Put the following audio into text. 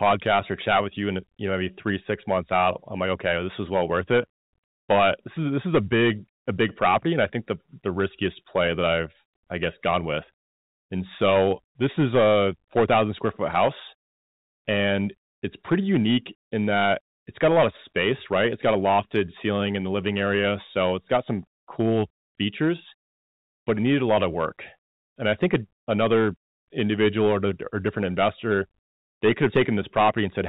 podcast or chat with you, and you know maybe three six months out, I'm like, okay, this is well worth it. But this is this is a big a big property, and I think the the riskiest play that I've I guess gone with. And so this is a 4,000 square foot house, and it's pretty unique in that it's got a lot of space, right? It's got a lofted ceiling in the living area, so it's got some cool features, but it needed a lot of work. And I think a, another individual or, or different investor, they could have taken this property and said,